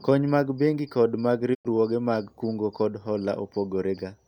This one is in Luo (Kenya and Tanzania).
kony mag bengi kod mag riwruoge mag kungo kod hola opogore ga